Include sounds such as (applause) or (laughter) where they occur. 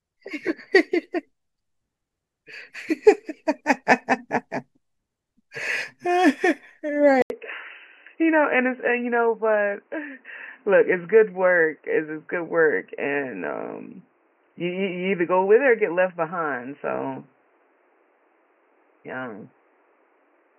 (laughs) Right. You know, and it's and you know, but (laughs) look, it's good work. It's it's good work. And um you, you you either go with it or get left behind. So yeah.